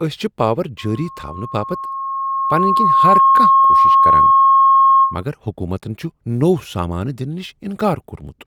أسۍ چھ پاور جٲری تھاونہٕ باپت پننۍ کِنۍ ہر کانہہ کوٗشش کران مگر حکومتن چھ نوٚو سامانہ دنہٕ نش انکار کوٚرمت۔